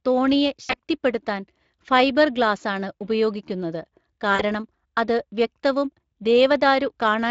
തോണിയെ ശക്തിപ്പെടുത്താൻ ഫൈബർഗ്ലാസാണ് ഉപയോഗിക്കുന്നത്, കാരണം അത് വ്യക്തവും ദേവദാരു കാണാൻ